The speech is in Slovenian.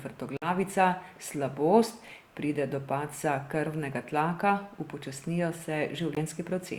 vrtoglavica, slabost, pride do padca krvnega tlaka, upočasnijo se življenjski